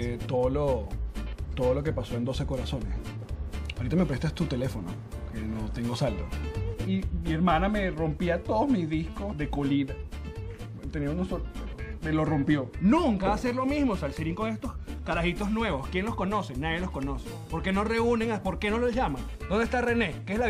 de todo lo, todo lo que pasó en 12 corazones. Ahorita me prestas tu teléfono, que no tengo saldo. Y mi hermana me rompía todos mis discos de colina. Tenía Me lo rompió. Nunca va a ser lo mismo, Salsirín con estos Carajitos nuevos, ¿quién los conoce? Nadie los conoce. ¿Por qué no reúnen? ¿Por qué no los llaman? ¿Dónde está René? ¿Qué es la